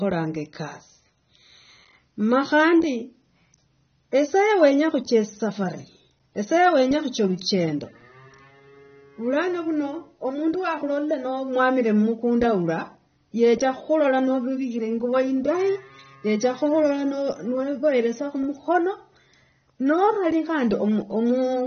yakhakholanga ekasi. Ma khandi saa yawenya khuchaa esafari, esaa yawenya khuchaa luchendo, vulano luno omundu wa khulolile nomwamire mukunda ula yecha khukhulola novivire inguvo yindayi. Yecha khukhulola niwevoire esaa khumukhono norali khandi omu, omu